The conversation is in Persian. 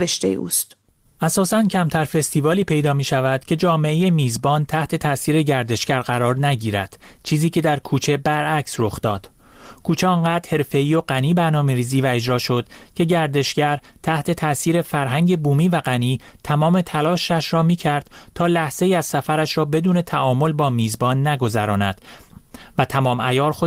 نوشته اوست اساسا کمتر فستیوالی پیدا می شود که جامعه میزبان تحت تاثیر گردشگر قرار نگیرد چیزی که در کوچه برعکس رخ داد کوچه آنقدر حرفه‌ای و غنی برنامه‌ریزی و اجرا شد که گردشگر تحت تاثیر فرهنگ بومی و غنی تمام تلاشش را می تا لحظه از سفرش را بدون تعامل با میزبان نگذراند و تمام ایار